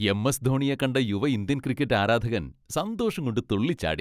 M. S. ധോണിയെ കണ്ട യുവ ഇന്ത്യൻ ക്രിക്കറ്റ് ആരാധകൻ സന്തോഷം കൊണ്ട് തുള്ളിച്ചാടി.